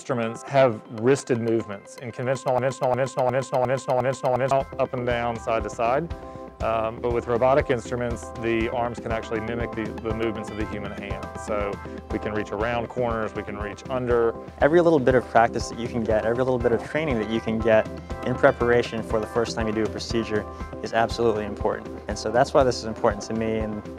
instruments have wristed movements. In conventional out, up and down, side to side. Um, but with robotic instruments, the arms can actually mimic the, the, movements of the human hand. So we can reach around corners, we can reach under. Every little bit of practice that you can get, every little bit of training that you can get in preparation for the first time you do a procedure is absolutely important. And so that's why this is important to me and